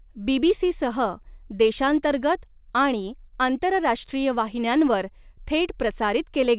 बी.बी.सी.सह देशांतर्गत आणि आंतरराष्ट्रीय वाहिन्यांवर थेट प्रसारित केले